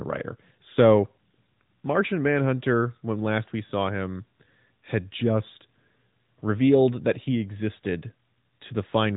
writer. So, Martian Manhunter, when last we saw him, had just revealed that he existed to the fine